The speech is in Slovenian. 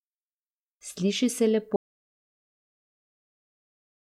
Sliši se lepo,